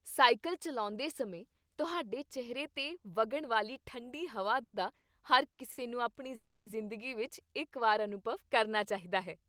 Cycle ਚੱਲਾਉਂਦੇ ਸਮੇਂ ਤੁਹਾਡੇ ਚਿਹਰੇ 'ਤੇ ਵਗਣ ਵਾਲੀ ਠੰਡੀ ਹਵਾ ਦਾ ਹਰ ਕਿਸੇ ਨੂੰ ਆਪਣੀ ਜ਼ਿੰਦਗੀ ਵਿਚ ਇਕ ਵਾਰ ਅਨੁਭਵ ਕਰਨਾ ਚਾਹੀਦਾ ਹੈ।